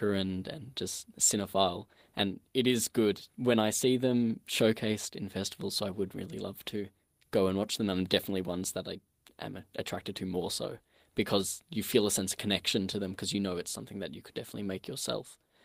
and and just cinephile. And it is good when I see them showcased in festivals. So I would really love to go and watch them. And definitely ones that I am attracted to more so because you feel a sense of connection to them because you know it's something that you could definitely make yourself.